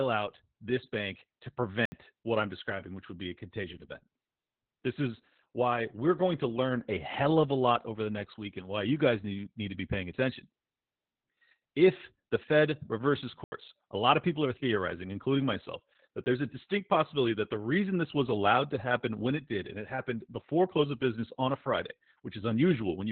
out this bank to prevent what I'm describing, which would be a contagion event. This is why we're going to learn a hell of a lot over the next week and why you guys need, need to be paying attention. If the Fed reverses course, a lot of people are theorizing, including myself, that there's a distinct possibility that the reason this was allowed to happen when it did, and it happened before close of business on a Friday, which is unusual. When you